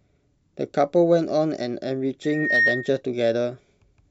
the couple went on an enriching adventure together